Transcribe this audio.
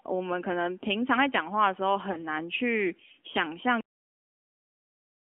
我们可能平常在讲话的时候很难去想象